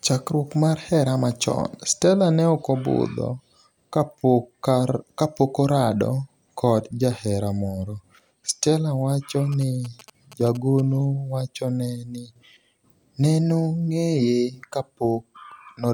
Chakruok mar hera machon, Stella neokobudho kapokorado kod jahera moro, Stella wacho ni jagono wachone ni nenong'eye ka pok